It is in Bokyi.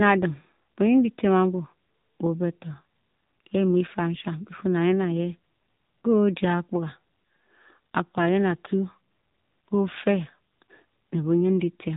a-dim Bunyan-dyitien am bu, bu u be to. Kè byi mu fa nshuamn nang yé nang yé kè o ja akpuga, akpuga, akpuga a yla a- keyie ke ofe ne bunting- ddyitiem